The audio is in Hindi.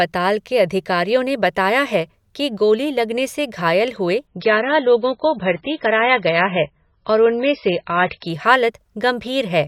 अस्पताल के अधिकारियों ने बताया है कि गोली लगने से घायल हुए ग्यारह लोगों को भर्ती कराया गया है और उनमें से आठ की हालत गंभीर है।